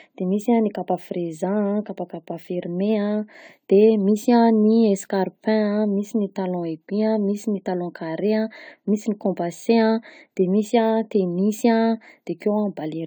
de misy a ny kapa freza an, kapakapa fermé an, de misy a ny escarpin a, misy ny talon aiguille a, misy ny talon carré a, misy ny compensée a, de misy a tennis a de akeo a